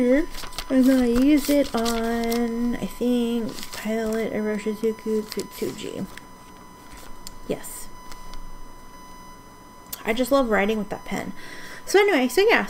here and then I used it on, I think, Pilot Two G. Yes. I just love writing with that pen. So anyway, so yeah,